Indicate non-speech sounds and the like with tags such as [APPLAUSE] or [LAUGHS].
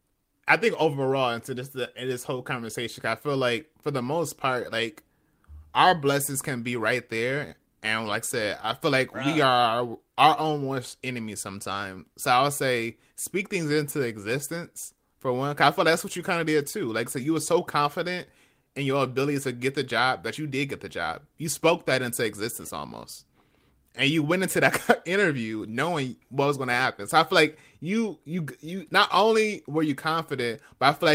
I think overall into this in this whole conversation, I feel like for the most part, like our blessings can be right there. And like I said, I feel like Bruh. we are our, our own worst enemy sometimes. So I'll say speak things into existence for one. I feel like that's what you kind of did too. Like so you were so confident in your ability to get the job that you did get the job. You spoke that into existence almost and you went into that [LAUGHS] interview knowing what was going to happen. So I feel like you you you not only were you confident, but I feel